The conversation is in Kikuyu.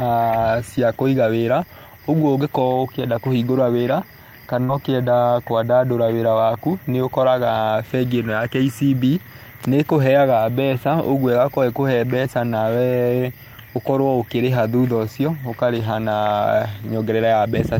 cia kũiga wĩra ũguo ũngĩenda gũkorwo ũkienda kũhingũra wĩra kana ũkĩenda kwandandũra wĩra waku. Nĩ ũkoraga bengi ĩno ya KCB nĩ ĩkũheaga mbeca ũguo ĩgakorwo ĩgĩkũhe mbeca nawe ũkorwo ũkĩrĩha thutha ũcio, ũkarĩha na nyongerera ya mbeca